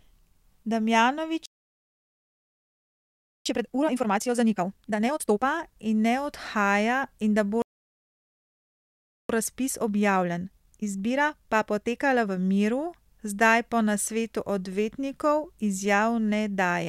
Damjanovič je pred uro informacijo zanikal, da ne odstopa in ne odhaja in da bo razpis objavljen, izbira pa potekala v miru, zdaj po nasvetu odvetnikov izjav ne daje.